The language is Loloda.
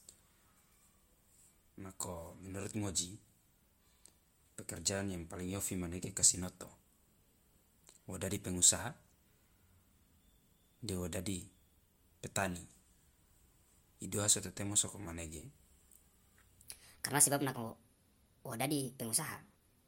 nako menurut ngoji pekerjaan yang paling iofi manege ka sinoto wo dadi pengusaha de wodadi petani idoa so totemo sokomanege karna sebab nako wo dadi pengusaha